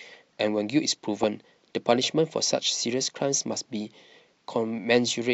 and when guilt is proven the punishment for such serious crimes must be commensurate